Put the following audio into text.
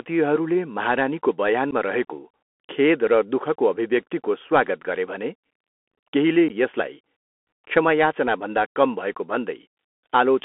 भारतीयहरूले महारानीको बयानमा रहेको खेद र दुःखको अभिव्यक्तिको स्वागत गरे भने केहीले यसलाई क्षमा याचनाभन्दा कम भएको भन्दै आलोचना